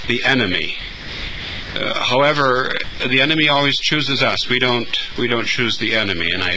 the enemy. Uh, however, the enemy always chooses us. We don't we don't choose the enemy. And I